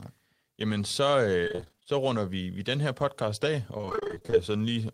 Nej. Jamen, så, øh, så runder vi, vi den her podcast af, og øh, kan sådan lige